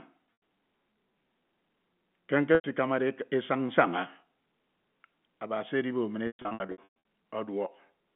ke nkesikamade esan usaña. Abasi edibo min esan oro ọduọk